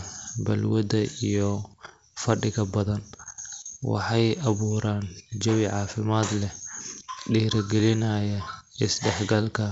balwada iyo fadhiga badan, waxay abuuran jebi caafimad leh dhiiri gelinaya is dhaxgalka